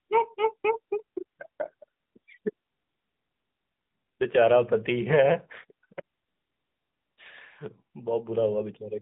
बेचारा पति है बहुत बुरा हुआ बेचारे